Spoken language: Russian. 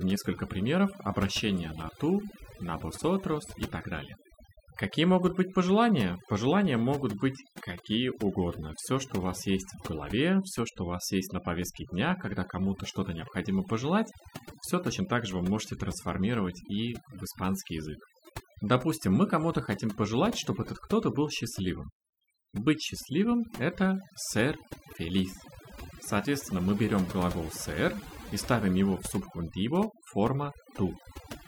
несколько примеров обращения на ту, на босотрос и так далее. Какие могут быть пожелания? Пожелания могут быть какие угодно. Все, что у вас есть в голове, все, что у вас есть на повестке дня, когда кому-то что-то необходимо пожелать – все точно так же вы можете трансформировать и в испанский язык. Допустим, мы кому-то хотим пожелать, чтобы этот кто-то был счастливым. Быть счастливым – это ser feliz. Соответственно, мы берем глагол ser и ставим его в субхунтиво форма ту.